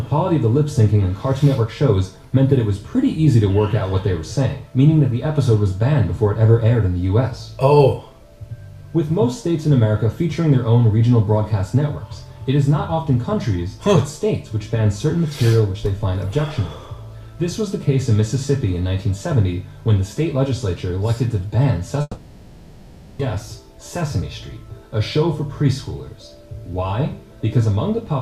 quality of the lip syncing on Cartoon Network shows meant that it was pretty easy to work out what they were saying, meaning that the episode was banned before it ever aired in the US. Oh. With most states in America featuring their own regional broadcast networks, it is not often countries, huh. but states which ban certain material which they find objectionable. This was the case in Mississippi in 1970 when the state legislature elected to ban Sesame Yes, Sesame Street, a show for preschoolers. Why? Because among the